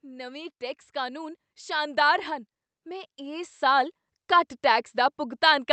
ਨਵੇਂ ਟੈਕਸ ਕਾਨੂੰਨ ਸ਼ਾਨਦਾਰ ਹਨ! ਮੈਂ ਇਸ ਸਾਲ ਘੱਟ ਟੈਕਸ ਦਾ ਭੁਗਤਾਨ ਕਰ